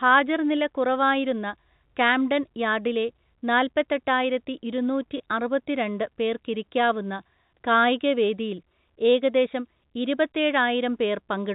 ഹാജര്‍നില കുറവായിരുന്ന കാംഡൻ യാർഡിലെ നാല്പ്പത്തെട്ടായിരത്തിഇരുനൂറ്റിഅറുപത്തിരണ്ട് പേര്‍ക്കിരിക്കാവുന്ന കായികവേദിയില്‍ ഏകദേശം ഇരുപത്തേഴായിരം പേർ പങ്കെടുത്തു.